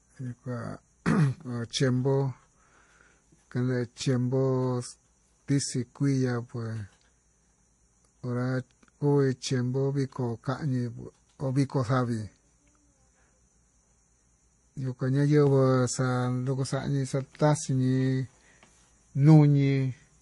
Nikua ujun ni kua chempo dificil, kele tiempo ndixgikuiá kué hora koe chiempo viko kañii ho viko xavii ñoko ña'a yenguó xa'a yukuxan taxiñii nuñii